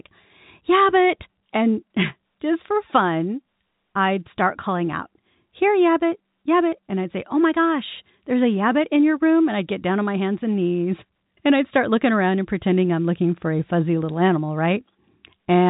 like, Yeah, but. And just for fun, I'd start calling out, Here, Yabut, Yabut. And I'd say, Oh my gosh, there's a Yabut in your room. And I'd get down on my hands and knees and I'd start looking around and pretending I'm looking for a fuzzy little animal, right?